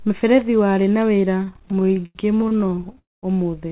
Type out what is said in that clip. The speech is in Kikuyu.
mĩberethi warĩ na wĩra mũingĩ mũno ũmũthĩ